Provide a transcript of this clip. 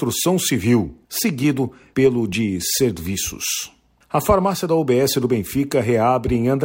construção civil, seguido pelo de serviços. A farmácia da UBS do Benfica reabre em